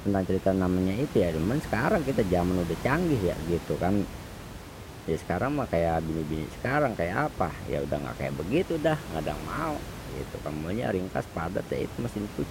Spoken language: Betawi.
tentang cerita namanya itu ya demen sekarang kita zaman udah canggih ya gitu kan ya sekarang mah kayak bini bini sekarang kayak apa ya, sudah enggak kayak begitu dah enggak mau gitu kan maunya ringkas padat ya itu mesin cuci